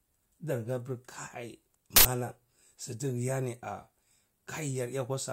tdnr hapr kai mallam stg again ar kai yar aya apr